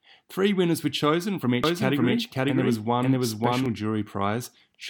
Three winners were chosen from each category, and there was one special jury prize